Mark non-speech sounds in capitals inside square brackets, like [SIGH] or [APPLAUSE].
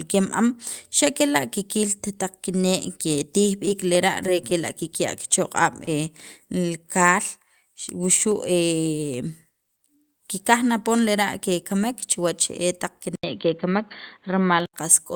keem am xa' kela' kikilt taq kinee' re kitij b'iik lera' re kela' kikya' kichoq'ab' li kaal wuxu' [HESITATION] kikaj na poon lera' kekamek chuwach e taq kinee' kekamek rimal qast